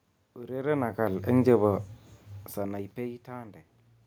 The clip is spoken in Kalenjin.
Ureren akal eng chebo Sanaipei Tande